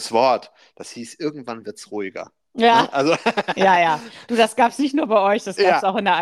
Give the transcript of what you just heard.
Wort. Das hieß, irgendwann wird es ruhiger. Ja. Ne? Also, ja, ja. Du, das gab es nicht nur bei euch, das gab es ja. auch in der